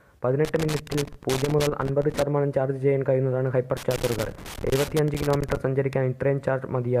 പതിനെട്ട് മിനിറ്റിൽ പൂജ്യം മുതൽ അൻപത് ശതമാനം ചാർജ് ചെയ്യാൻ കഴിയുന്നതാണ് ഹൈപ്പർ ചാർജറുകൾ എഴുപത്തിയഞ്ച് കിലോമീറ്റർ സഞ്ചരിക്കാൻ ഇത്രയും ചാർജ് മതിയാകും